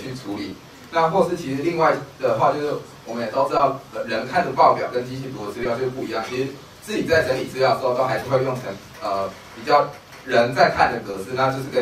去处理。那或是其实另外的话就是，我们也都知道人看的报表跟机器读的资料就是不一样。其实自己在整理资料的时候都还是会用成呃比较人在看的格式，那就是跟